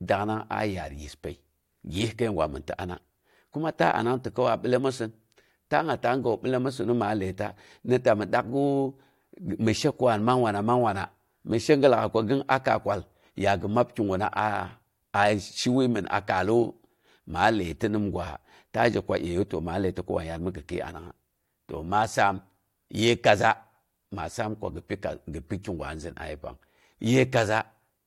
dangngnang a yaar yiskəi, gi yis kəigwa min ti ana. Kuma ta anang ati kəuwa belomosin ta nga ta billomosim, maa ətan "ni tami dakgawu, mi sho wan man wena man wana? Mɨ shega lag'ai ko gin aka kwal ya gi mab kiguna aa shi waimin a kallu? Maa ləita nim gwa, ta zhe ko əəəiwu, to maa ləita ko wan yaat mi gi kɨɨ anangnga. to maa saam ye kaza, maa saam kogi pu kigwana zin, a yenas. Ye kaza